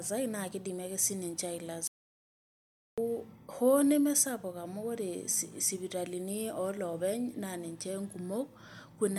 ilazae naa keidimi ake sii ninche ailaza. Neeku hoo nemesapuk amu ore sipitalini ooloopeny naa niche nkumok Kuna